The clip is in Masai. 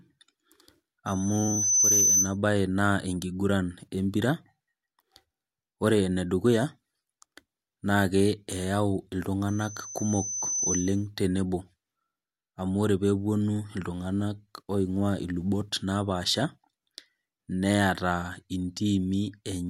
amu ore enabae naa enkiguran empira. Ore enedukuya, na ke eyau iltung'anak kumok oleng tenebo. Amu ore peponu iltung'anak oing'ua ilubot napaasha, neeta intiimi